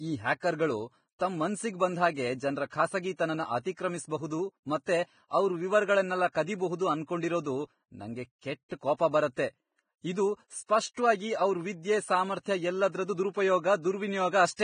ಈ ಹ್ಯಾಕರ್ಗಳು ತಮ್ ಮನ್ಸಿಗ್ ಬಂದ್ಹಾಗೆ ಜನ್ರ ಖಾಸಗಿತನನ ಅತಿಕ್ರಮಿಸ್ಬಹುದು ಮತ್ತೆ ಅವ್ರ್ ವಿವರಗಳ್ನೆಲ್ಲ ಕದೀಬಹುದು ಅನ್ಕೊಂಡಿರೋದು ನಂಗೆ ಕೆಟ್ಟ್ ಕೋಪ ಬರತ್ತೆ. ಇದು ಸ್ಪಷ್ಟ್ವಾಗಿ ಅವ್ರ್ ವಿದ್ಯೆ, ಸಾಮರ್ಥ್ಯ ಎಲ್ಲದ್ರದ್ದೂ ದುರುಪಯೋಗ, ದುರ್ವಿನಿಯೋಗ ಅಷ್ಟೇ!